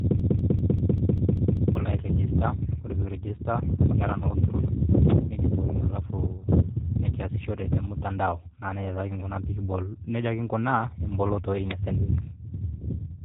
aabol airejisita, ore epeyie kibol airejisita amu kiata naa olturur nikibol alafu nikiasishore temutandao. Nejia kinguna emboloto eina send wave